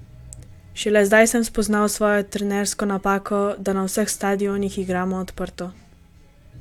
Šele zdaj sem spoznal svojo trenersko napako, da na vseh stadionih igramo odprto.